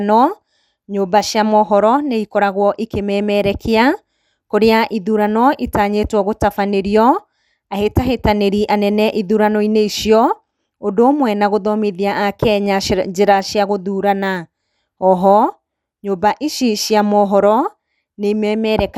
nyũmba cia mohoro nĩ ikoragwo ikĩmemerekia, kũrĩa ithurano itanyĩtwo gũtabanĩrio, ahĩtahĩtanĩri anene ithurano-inĩ icio, ũndũ ũmwe na gũthomithia akenya cĩra, njĩra cia gũthurana. Oho, nyũmba ici cia mohoro nĩ imemerekagia,